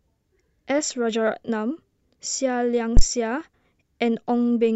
S Rajaratnam Seah Liang Seah and Ong Beng